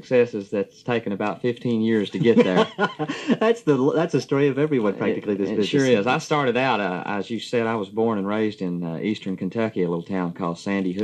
successes that's taken about 15 years to get there. that's the that's the story of everyone practically. It, this it business. sure is. I started out, uh, as you said, I was born and raised in uh, eastern Kentucky, a little town called Sandy